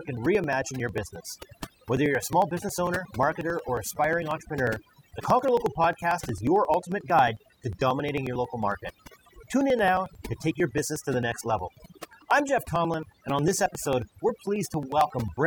and reimagine your business. Whether you're a small business owner, marketer, or aspiring entrepreneur, the Conquer Local podcast is your ultimate guide to dominating your local market. Tune in now to take your business to the next level. I'm Jeff Tomlin, and on this episode, we're pleased to welcome